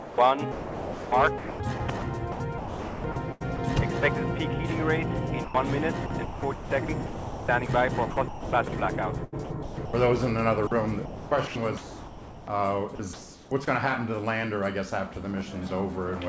one. Mark. Expected peak heating rate in one minute and 40 seconds. Standing by for possible plasma blackout. For those in another room, the question was, uh, is what's going to happen to the lander, I guess, after the mission's over and